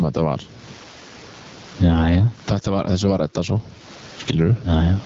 þetta var Já, já Þetta var, þessu var þetta svo, skilur Já, já